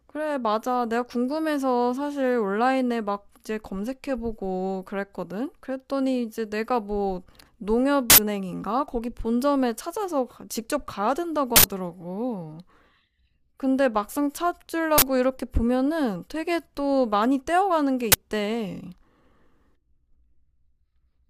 그래, 맞아. 내가 궁금해서 사실 온라인에 막 이제 검색해보고 그랬거든? 그랬더니 이제 내가 뭐, 농협은행인가? 거기 본점에 찾아서 직접 가야 된다고 하더라고. 근데 막상 찾으려고 이렇게 보면은 되게 또 많이 떼어가는 게 있대.